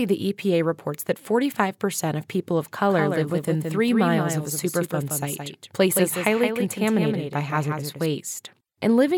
the EPA reports that 45% of people of color live within three miles of a Superfund site, places highly contaminated by hazardous waste. And living